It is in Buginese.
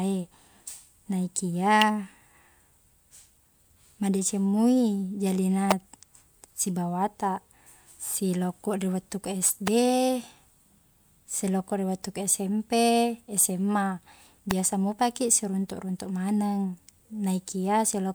e. Naikia madeceng moi jalinan sibawataq siloqkuq riwettuku SD, siloqkuq riwettuku SMP, SMA. Biasa mopakiq siruntuq-runtuq maneng. Naikia siloqkuq